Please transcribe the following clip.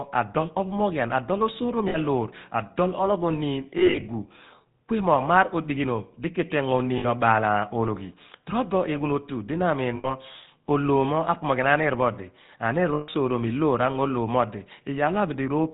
adool ophomoghian adool osuromi aloor adool oloogh oniin eeghu kuiimoogh maar odighi noom diketue engo oniin obaal oloaghi. Trobo eghuun otu di na amiin mo oloomo apohoghian aniir pho odi aniir pho suremiloor ango oloom mo odi iyaal pho abidi